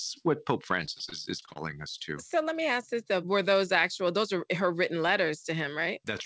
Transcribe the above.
what Pope Francis is is calling us to. So let me ask this though, were those actual those are her written letters to him, right? That's